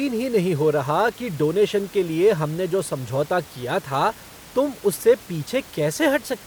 ही नहीं हो रहा कि डोनेशन के लिए हमने जो समझौता किया था, तुम उससे पीछे कैसे हट सकते